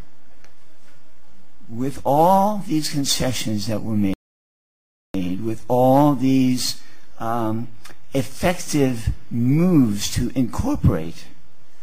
with all these concessions that were made, with all these um, effective moves to incorporate